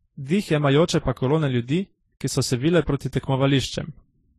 Dih jemajoče pa kolone ljudi, ki so se vile proti tekmovališčem.